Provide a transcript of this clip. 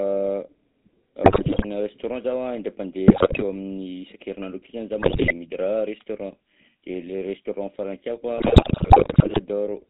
Raha mandeha aminà restaurant zaho an indray mpandeha akeo amin'ny isan-kerinandro akeo zany zaho mandeha midira restaurant, de le restaurant farany tiàko an casa d'or,